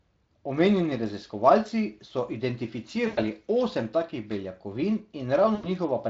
Omenjeni raziskovalci so identificirali osem takih beljakovin in ravno njihova